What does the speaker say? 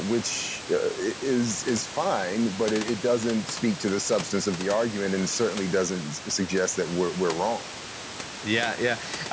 which uh, is is fine, but it, it, doesn't speak to the substance of the argument, and certainly doesn't suggest that we're we're wrong. Yeah, yeah.